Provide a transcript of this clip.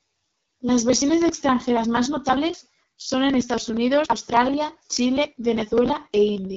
Las versiones extranjeras más notables son en Estados Unidos, Australia, Chile, Venezuela e India.